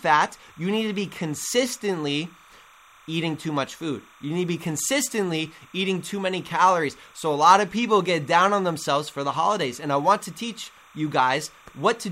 fat, you need to be consistently eating too much food. You need to be consistently eating too many calories. So, a lot of people get down on themselves for the holidays. And I want to teach you guys what to